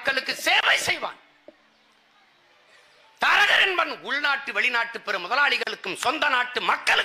மக்களுக்கு சேவை செய்வான் தரகர் என்பன் உள்நாட்டு வெளிநாட்டு பெரும் முதலாளிகளுக்கும் சொந்த நாட்டு மக்களுக்கும்